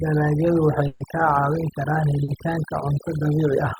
Dalagyadu waxay kaa caawin karaan helitaanka cunto dabiici ah.